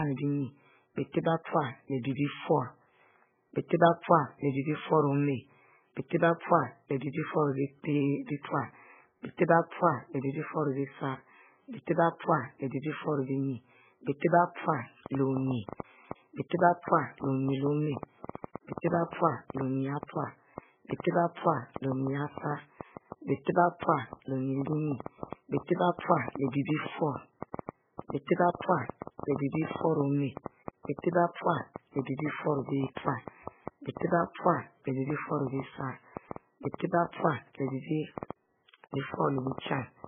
binne bie tebie pule leh bie biechin bie tebic pule leh bie sariri bie tebie pule leh bie tannpule bie tebie pule leh bie binne bie tebie pule leh bie tani nne bic tebic pule leh wufurro bic tebie pule leh bie wufurro òma bic tebie pule bie furro bie pule bie tebie pule leh bie furro bie binne bic tebie pule leh ovenn bie tebic pule leh oyenn oma bic tebie pule leh oyenn leh bisarri bie tebie pule leh oyenn leh binn bic tebic pule leh oyenn leh bie uhnni bie tebie pule leh bie furro oma bic tebie pule leh bie furro pule bic tebie pule leh biefurro sarri bie tebie pule leh biefurro binne